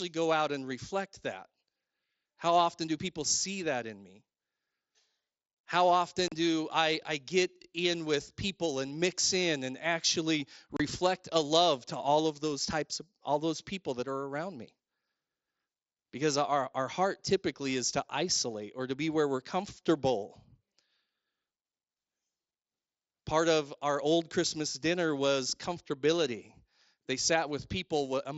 go out and reflect that? How often do people see that in me? How often do I, I get in with people and mix in and actually reflect a love to all of those types of all those people that are around me? Because our, our heart typically is to isolate or to be where we're comfortable. Part of our old Christmas dinner was comfortability. They sat with people